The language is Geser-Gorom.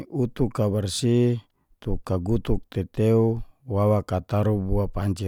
utuk i barsi tu kagutuk tetew wawa ka taro bo panci